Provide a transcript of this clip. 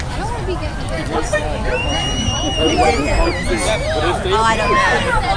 Oh, I